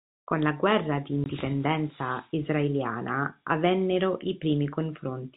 Con la guerra di indipendenza israeliana avvennero i primi confronti